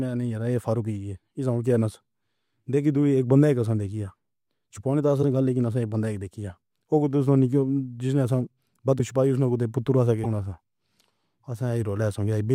میں نہیں رہی۔ فاروقی یہ سُن کے نا۔ دیکھ لو ایک بندے کو دیکھ۔ چُھپانے کا گالی کی نا سے بندہ دیکھیا اوہ تو نہیں جِس نے اصل بتایا اُس نے گُدے پُتر کے کام سے اَصلّی رول سونگی